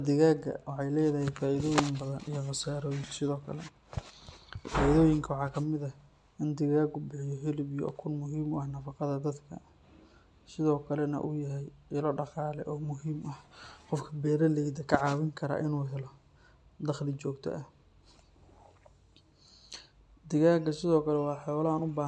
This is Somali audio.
digaagga waxay leedahay faa’iidooyin badan iyo qasaarooyin sidoo kale. Faa’iidooyinka waxaa kamid ah in digaaggu bixiyo hilib iyo ukun muhiim u ah nafaqada dadka, sidoo kalena uu yahay ilo dhaqaale oo muhiim ah oo qofka beeraleyda ah ka caawin kara inuu helo dakhli joogto ah. Digaagga sidoo kale waa xoolo aan u